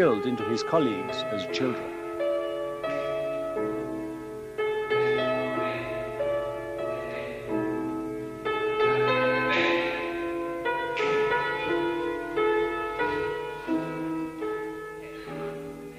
into his colleagues as children.